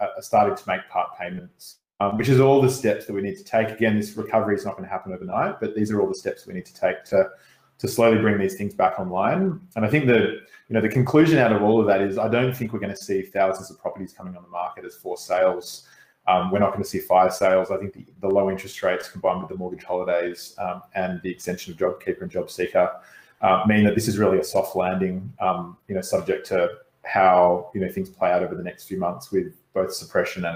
are, starting to make part payments, um, which is all the steps that we need to take. Again, this recovery is not going to happen overnight, but these are all the steps we need to take to to slowly bring these things back online. And I think the you know the conclusion out of all of that is I don't think we're going to see thousands of properties coming on the market as for sales um, we're not going to see fire sales. I think the, the, low interest rates combined with the mortgage holidays um, and the extension of JobKeeper and JobSeeker uh, mean that this is really a soft landing, um, you know, subject to how, you know, things play out over the next few months with both suppression and